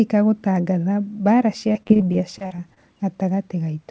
gũtangatha "mbara cia kĩbiashara " gatagatĩ gaitũ